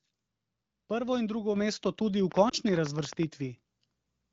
Prvo in drugo mesto tudi v končni razvrstitvi?